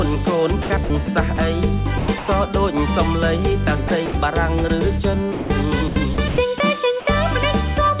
នកូនកាត់សះអីសដូចសំឡីតាស្រីបារាំងឬចិន